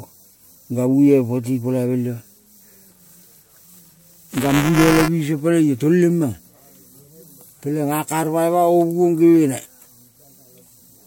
gavu po ti pelaive io. Gambu io le biso peleng io toleng menga pelenga kar baima ovuong gevene,